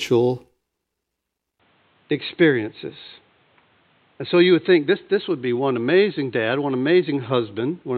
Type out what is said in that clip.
experiences. And so you would think this, this would be one amazing dad, one amazing husband, one